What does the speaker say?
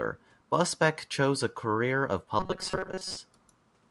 Busbecq chose a career of public service.